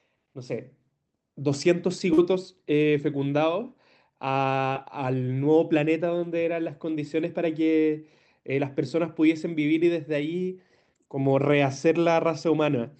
no sé, 200 cigotos eh, fecundados a- al nuevo planeta donde eran las condiciones para que eh, las personas pudiesen vivir y desde ahí como rehacer la raza humana.